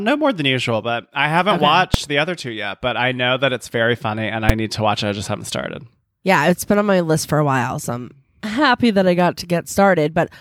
no more than usual, but I haven't okay. watched the other two yet. But I know that it's very funny, and I need to watch it. I just haven't started. Yeah, it's been on my list for a while, so I'm happy that I got to get started. But